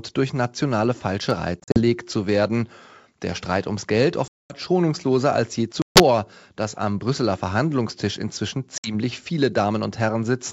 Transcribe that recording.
durch nationale Falscherei zerlegt zu werden. Der Streit ums Geld offenbart schonungsloser als je zuvor, dass am Brüsseler Verhandlungstisch inzwischen ziemlich viele Damen und Herren sitzen,